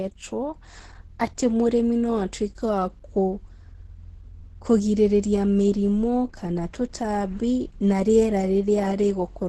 atĩ mũrĩmi no atuĩke wa kũgirĩrĩa mĩrimũ, kana tũtambi, na rĩera rĩrĩa rĩgũkorwo